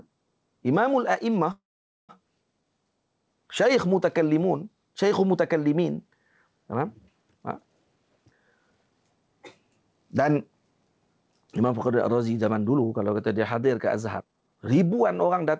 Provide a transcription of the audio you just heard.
Imamul A'immah. Syekh Mutakallimun. Syekh Mutakallimin. Tamam? Nah. Dan Imam Fakhruddin Ar-Razi zaman dulu kalau kata dia hadir ke Azhar, ribuan orang